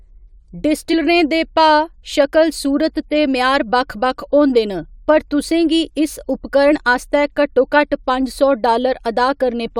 डिस्टिलरें दे भाऽ, शकल सूरत ते म्यार बक्ख बक्ख होंदे न, पर तुसें गी इस उपकरण आस्तै घट्टोघट्ट पंज सौ डालर अदा करने